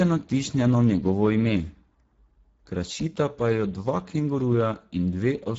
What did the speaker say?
je natisnjeno njegovo ime, krasita pa jo dva kenguruja in dve